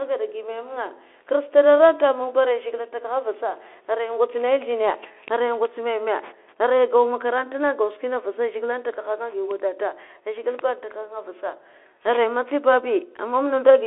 gada gimeme nga kr stad aranta ntu ba arai zhigile n'takaha avasa arai ngotsa anda zlina arai ngots meme arai gau makaranta na agau skwi na avasa ah zhigile n'takaha agyi wadata an zhgile ba ann'takahanga avasa ara mutsiba bi amamna ndo agide